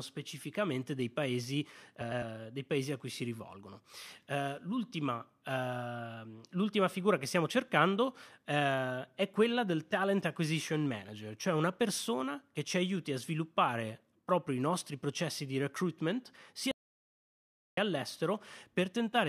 specificamente dei paesi, uh, dei paesi a cui si rivolgono. Uh, l'ultima Ehm, l'ultima figura che stiamo cercando uh, è quella del talent acquisition manager, cioè una persona che ci aiuti a sviluppare proprio i nostri processi di recruitment sia all'estero per tentare